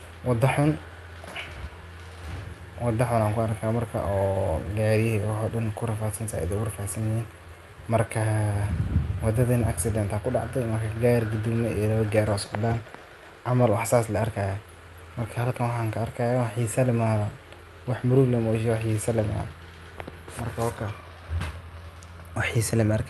wadaa xuun oo gariyihi dhan ku rafadsanyihin. Marka waddooyinka ay noqdaan kuwo jaranjaro leh, godad badan leh ama aan si fiican loo dayactirin, waxaa ka dhasha burburka gaadiidka, dib u dhac ku yimaada safarrada, iyo khataro badbaado oo hortaagan dadka isticmaala. Tani waxay sidoo kale hoos u dhigtaa ganacsiga iyo dhaqdhaqaaqa bulshada, maadaama alaabaha